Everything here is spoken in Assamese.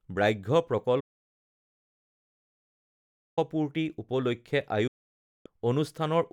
ব্যাঘ্ৰ প্ৰকল্পৰ বৰ্ষপূৰ্তি উপলক্ষে অনুষ্ঠানৰ